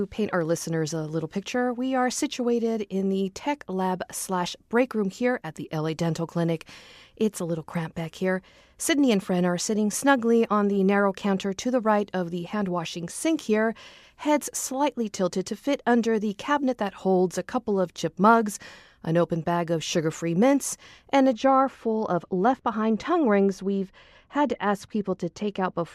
paint our listeners a little picture, we are situated in the tech lab slash break room here at the LA Dental Clinic. It's a little cramped back here. Sydney and Fran are sitting snugly on the narrow counter to the right of the hand washing sink here, heads slightly tilted to fit under the cabinet that holds a couple of chip mugs, an open bag of sugar free mints, and a jar full of left behind tongue rings we've had to ask people to take out before